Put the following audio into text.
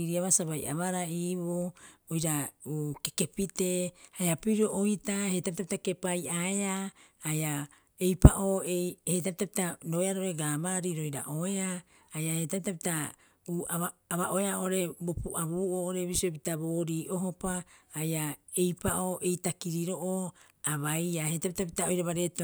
riiriiabaa sa bai abaraa iiboo oira uu kekepitee haia piro oitaa heetaapita pita kepai'aea haia eipa'oo ei heetaapita pita roea roo'ore gaavaari roira'oea haia heetaapita pita uu aba aba'oeea oo'ore bo pu'abuu'oo bisio pita boori ohopa haia eipa'oo ei takiriro'oo abaiaa heetaapita pita oiraba reeto-